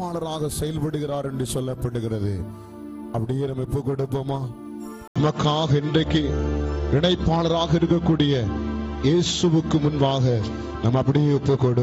இணைப்பாளராக செயல்படுகிறார் என்று சொல்லப்படுகிறது அப்படியே நம்ம எப்போ கொடுப்போமா நமக்காக இன்றைக்கு இணைப்பாளராக இருக்கக்கூடிய இயேசுவுக்கு முன்பாக நம்ம அப்படியே ஒப்பு